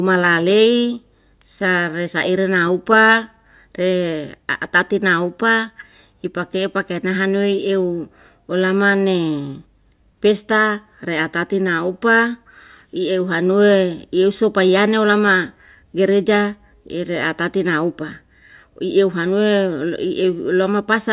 luma la'a lei sare saere na upa re ata ti na upa i pake pakeana hanue eu olama ne pesta re atati na upa i eu hanue ieu sopa yane olama gereja ire atati na upa i eu hanue i eu lama pasaro